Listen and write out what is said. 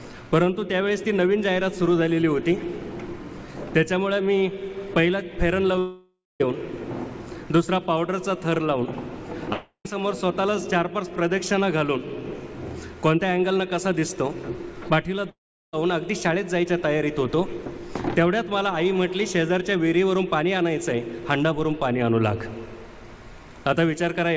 परंतु त्यावेळेस ती नवीन जाहिरात सुरू झालेली होती त्याच्यामुळे मी पहिला फेरन लवलीचा देऊन दुसरा पावडरचा थर लावून आरशासमोर स्वतःलाच चार पाच प्रदक्षिणा घालून कोणत्या अँगलनं कसा दिसतो पाठीला लावून अगदी शाळेत जायच्या तयारीत होतो तेवढ्यात मला आई म्हटली शेजारच्या विहिरीवरून पाणी आणायचं आहे हंडाभरून पाणी आणू लाग आता विचार करा